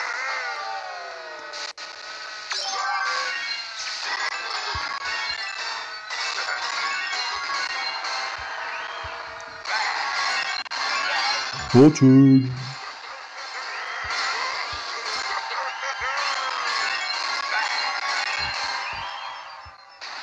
Fortune.